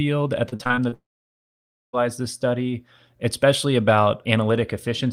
field at the time that conceptualized this study, especially about analytic efficiency